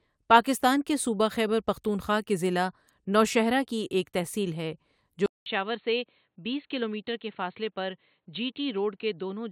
پاکستان کے صوبہ خیبر پختونخوا کے ضلع نوشہرہ کی ایک تحصیل ہےجوپشاورسے بیس کلومیٹر کےفاصلہ پر جی ٹی روڈ کے دونوں